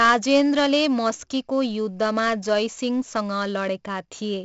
राजेन्द्रले मस्कीको युद्धमा जयसिंहसँग लडेका थिए।